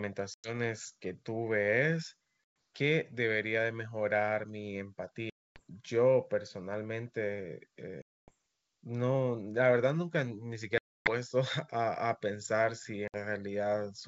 retroalimentaciones que tuve es que debería de mejorar mi empatía. Yo personalmente eh, no, la verdad nunca ni siquiera puesto a, a pensar si en realidad soy